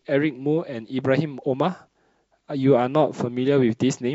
Eric Moo and Ibrahim Omar are you are not familiar with these